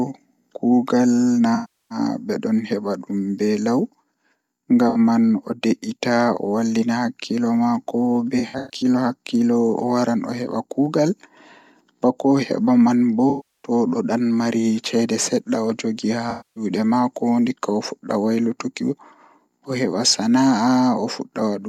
kuugal na bedon heba dum be law ngamman o deita o wallina hakkilo maako be hakkilo o waran o heba kuugal bako o heba manbo odon mari ceede sedda haa juude maako ndikka ofudda wailitukki ofudda sana'a ofudda wadugo